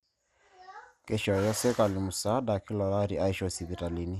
Keishooyo sirkali musaada kila olari aisho isipitalini